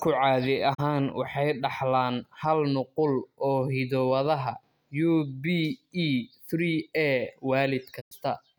caadi ahaan waxay dhaxlaan hal nuqul oo hiddo-wadaha UBE3A waalid kasta.